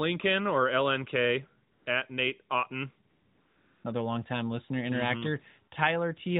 Lincoln or LNK at Nate Otten. Another longtime listener mm-hmm. interactor. Mm-hmm. Tyler T